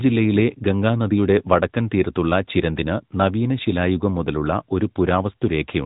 ജില്ലയിലെ ഗംഗാ നദിയുടെ വടക്കൻ തീരത്തുള്ള ചിരന്ദിന് നവീന ശിലായുഗം മുതലുള്ള ഒരു പുരാവസ്തു രേഖയുണ്ട്.